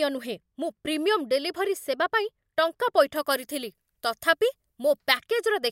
ନୁହେଁ! ମୁଁ premium delivery ସେବା ପାଇଁ ଟଙ୍କା ପୈଠ କରିଥିଲି, ତଥାପି ମୋ ପ୍ୟାକେଜ୍ର